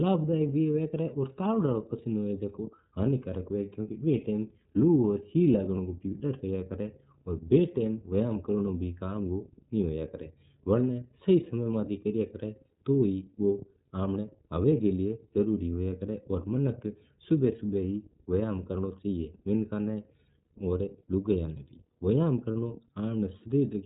कोई कम रो भी कोन हुआ है। वन्ना सही समय ही करनो चाहिये व्यायाम करनो अपना सरीर